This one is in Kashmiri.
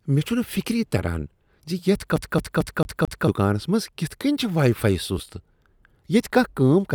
مے٘ چھُنہٕ فِكری تران زِ یتھ دکانس منٛز كِتھہٕ کِنۍ چھ وایی فایی سُست ۔ ییٚتہ کانٛہہ کٲم